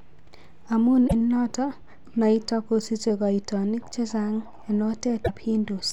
amun eng nato, naito kosiche koitonik chechang en otet ap hindus